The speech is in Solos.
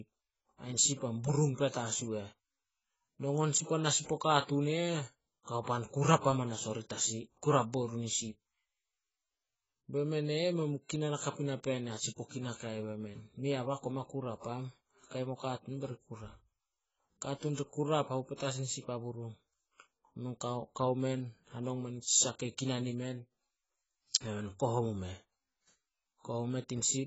ai sip an burung petas yu eh. Nongon sin panas sin puo katuun e eh, kao pan kurap amanas orih tasi, kurap bo irun in sip. Be men e eh, men mu kinan hakap i napean i hatsipok i naka eh. Bai men, "Mei a bah, koma kurap am. Haka yem o katuun bari kurap." Katuun ri kurap, hapu petas in sip a burung. Kao men, hanong men nitsi sah kei kinan imen. Be men koh omu meh,